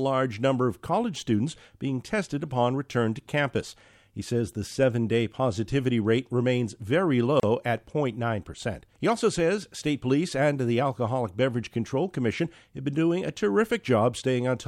large number of college students being tested upon return to campus. He says the seven day positivity rate remains very low at 0.9%. He also says state police and the Alcoholic Beverage Control Commission have been doing a terrific job staying on